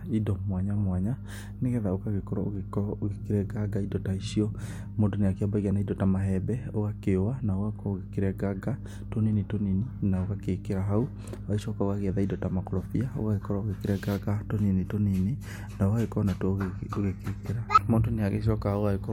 indo mwanya mwanya nĩgetha ũgagĩkorwo ũgĩkĩrenganga indo ta icĩo, mũndu nĩakĩambagia na indo ta mahembe ũgakĩũwa na ũgakorwo ũgĩkĩrenganga tũnini tũnini na ũgagĩĩkira haũ, ũgacoka ũgagĩetha indo ta makorobia ũgagikorwo ukĩrenganga tũnini tũnini na ũgagikorwo natwo ũgĩtwĩkĩra, na mũndũ ni agĩcokaga ũgagĩkorwo